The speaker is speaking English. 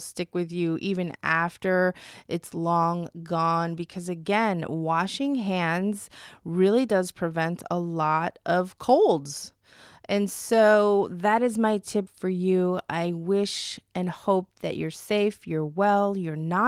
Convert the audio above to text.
stick with you even after it's long gone because again, washing hands really does prevent a lot of colds. And so that is my tip for you. I wish and hope that you're safe, you're well, you're not